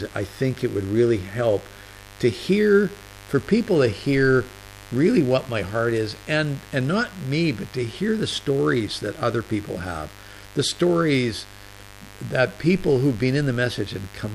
I think it would really help to hear for people to hear really what my heart is and and not me but to hear the stories that other people have the stories that people who've been in the message and come